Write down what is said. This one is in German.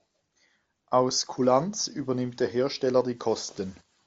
Aus Kulanz übernimmt der Hersteller die Kosten.